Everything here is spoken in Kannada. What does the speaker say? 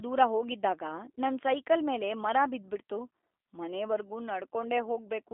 ದೂರ ಹೋಗಿದ್ದಾಗ ನನ್ ಸೈಕಲ್ ಮೇಲೆ ಮರ ಬಿದ್ಬಿಡ್ತು, ಮನೆವರ್ಗೂ ನಡ್ಕೊಂಡೇ ಹೋಗ್ಬೇಕು